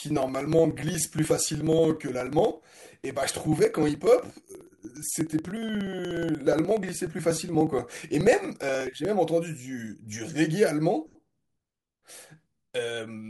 normalement glisse plus facilement que l'allemand, et bah je trouvais qu'en hip-hop, c'était plus... l'allemand glissait plus facilement, quoi. Et même, euh, j'ai même entendu du, du reggae allemand. Euh,